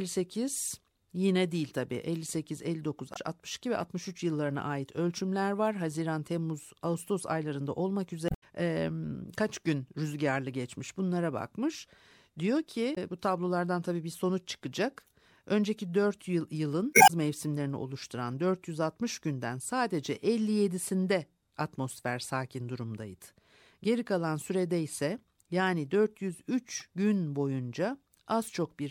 58 Yine değil tabi 58, 59, 62 ve 63 yıllarına ait ölçümler var. Haziran, Temmuz, Ağustos aylarında olmak üzere e, kaç gün rüzgarlı geçmiş bunlara bakmış. Diyor ki e, bu tablolardan tabii bir sonuç çıkacak. Önceki 4 yıl, yılın mevsimlerini oluşturan 460 günden sadece 57'sinde atmosfer sakin durumdaydı. Geri kalan sürede ise yani 403 gün boyunca az çok bir